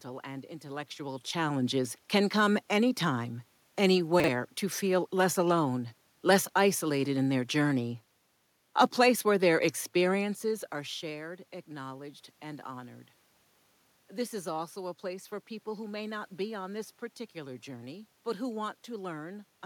and intellectual challenges can come anytime, anywhere to feel less alone, less isolated in their journey. A place where their experiences are shared, acknowledged, and honored. This is also a place for people who may not be on this particular journey, but who want to learn,